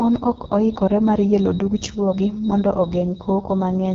Mon ok oikore mar yelo dug chuogi mondo ogeng’ koko mang’eny